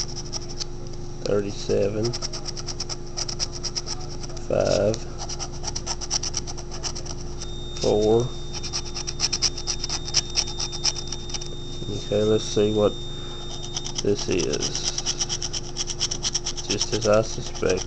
37, five, four. Okay, let's see what this is. Just as I suspected,